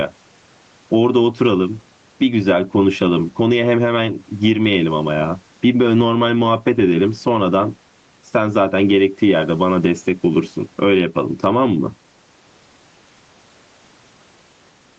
ya. Orada oturalım. Bir güzel konuşalım. Konuya hem hemen girmeyelim ama ya. Bir böyle normal muhabbet edelim. Sonradan sen zaten gerektiği yerde bana destek olursun. Öyle yapalım tamam mı?